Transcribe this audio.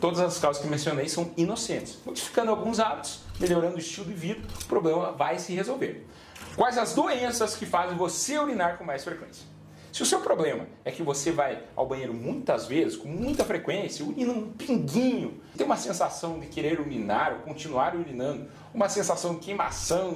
todas as causas que mencionei são inocentes. Modificando alguns hábitos, melhorando o estilo de vida, o problema vai se resolver. Quais as doenças que fazem você urinar com mais frequência? Se o seu problema é que você vai ao banheiro muitas vezes, com muita frequência, urina um pinguinho, tem uma sensação de querer urinar ou continuar urinando, uma sensação de queimação